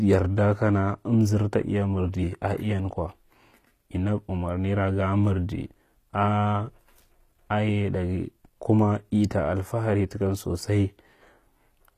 yarda kana amzar ta iya marda a iyan kwa, i nag umura i rag a mirdi a yayaɗa ga. Kumai ta alfahari takan sosai.